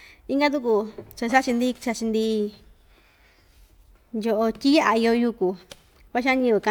inka tuku cha chachi‑ndi chachi‑ndi yoꞌo tyiyaꞌa iyo yuku xuaxan ñiyɨvɨ